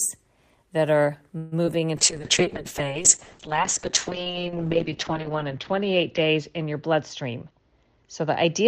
that are moving into the treatment phase last between maybe 21 and 28 days in your bloodstream. So the idea